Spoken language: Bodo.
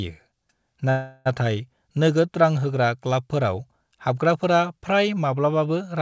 नाथाय नोगोद रां होग्रा क्लाबफोराव हाबग्राफोरा फ्राय माब्लाबाबो